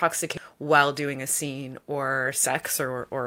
intoxication while doing a scene or sex or, or